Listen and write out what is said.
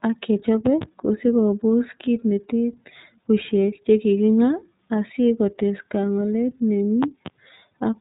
ak kechope kosikobos kit netet bushek che kikingaa asi kotes kangolet nemie ak